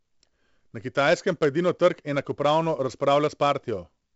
Na Kitajskem pa edino trg enakopravno razpravlja s partijo.